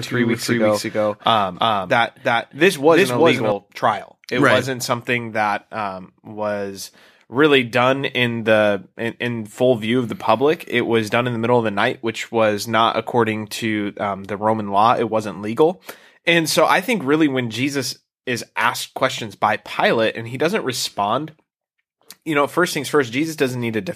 two or three weeks ago um, that this was an illegal trial it right. wasn't something that um, was really done in the in, in, full view of the public. It was done in the middle of the night, which was not according to um, the Roman law. It wasn't legal, and so I think really when Jesus is asked questions by Pilate and he doesn't respond, you know, first things first, Jesus doesn't need to